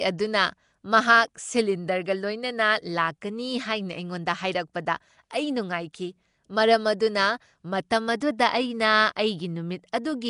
ꯑꯗꯨꯅ ꯃꯍꯥꯛ ꯁꯤꯂꯤꯟꯗꯔꯒ ꯂꯣꯏꯅꯅ ꯂꯥꯛꯀꯅꯤ ꯍꯥꯏꯅ ꯑꯩꯉꯣꯟꯗ ꯍꯥꯏꯔꯛꯄꯗ ꯑꯩ ꯅꯨꯡꯉꯥꯏꯈꯤ, ꯃꯔꯝ ꯑꯗꯨꯅ ꯃꯇꯝ ꯑꯗꯨꯗ ꯑꯩꯅ ꯑꯩꯒꯤ ꯅꯨꯃꯤꯠ ꯑꯗꯨꯒꯤ